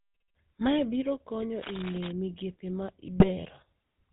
mae biro konyo e ng'eyo migepe ma ibero